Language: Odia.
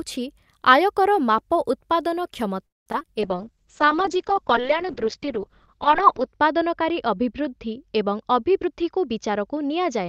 ହେଉଛି ଆୟକର ମାପ ଉତ୍ପାଦନ କ୍ଷମତା ଏବଂ ସାମାଜିକ କଲ୍ୟାଣ ଦୃଷ୍ଟିରୁ ଅଣ ଉତ୍ପାଦନକାରୀ ଅଭିବୃଦ୍ଧି ଏବଂ ଅଭିବୃଦ୍ଧିକୁ ବିଚାରକୁ ନିଆଯାଏ